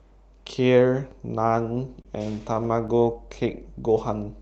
Kheer Naan and Tamago Kake Gohan